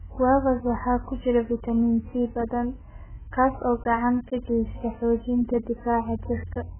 Guavas waxaa ku jira fiitamiin C badan, kaas oo gacan ka geysta xoojinta difaaca jirka.